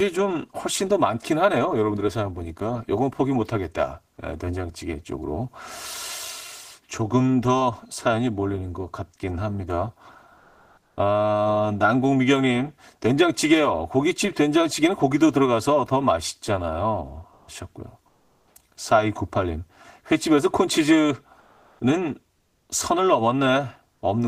좀 훨씬 더 많긴 하네요. 여러분들의 사연 보니까 요건 포기 못하겠다. 네, 된장찌개 쪽으로. 조금 더 사연이 몰리는 것 같긴 합니다. 아, 난국미경님 된장찌개요. 고깃집 된장찌개는 고기도 들어가서 더 맛있잖아요. 하셨고요. 4298님, 횟집에서 콘치즈는 선을 넘었네. 없는